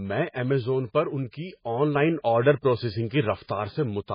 میں ایمیزون پر ان کی آن لائن آرڈر پروسیسنگ کی رفتار سے متاثر